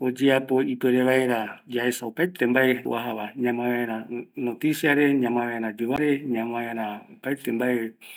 oyeapo ipuere vaera yaesa opaete mbae oeja va, ñamae vaera noticiare, ñamae vaera yuvangare, ñamaevaera opaete